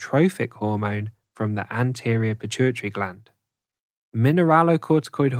hormone from the anterior pituitary gland. Mineralocorticoid